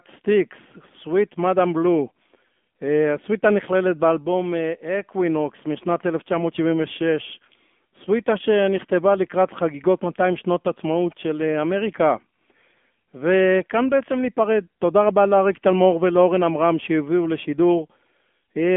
סטיקס, סוויט מאדאם בלו. אה, הסוויטה נכללת באלבום אקווינוקס אה, משנת 1976, סוויטה שנכתבה לקראת חגיגות 200 שנות עצמאות של אמריקה. וכאן בעצם ניפרד. תודה רבה לאריק תלמור ולאורן עמרם שהביאו לשידור.